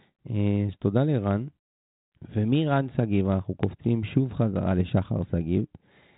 אז תודה לרן. ומרן שגיב אנחנו קופצים שוב חזרה לשחר שגיב,